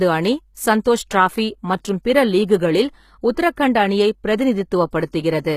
அணி சந்தோஷ் டிராபி மற்றும் பிற லீக்குகளில் உத்தரகண்ட் அணியை பிரதிநிதித்துவப்படுத்துகிறது.